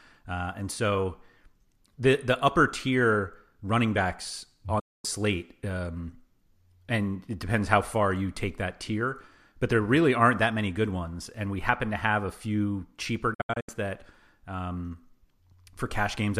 uh, and so the the upper tier running backs on slate, um, and it depends how far you take that tier but there really aren't that many good ones. And we happen to have a few cheaper guys that, um, for cash games,